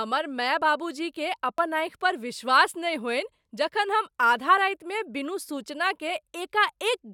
हमर माय बाबूजीकेँ अपन आँखि पर विश्वास नहि होइन जखन हम आधा रातिमे बिनु सूचनाकेँ एकाएक